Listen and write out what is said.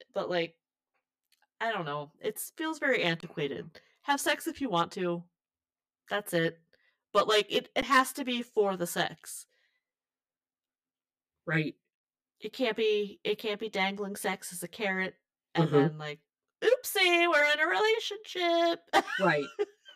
but like i don't know it feels very antiquated have sex if you want to that's it but like it, it has to be for the sex right it can't be it can't be dangling sex as a carrot and mm-hmm. then like oopsie we're in a relationship right